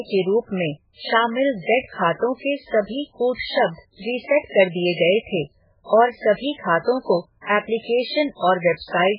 के रूप में, शामिल ज़ेड खातों के सभी कूटशब्द रीसेट कर दिए गए थे, और सभी खातों को एप्लिकेशन और वेबसाइट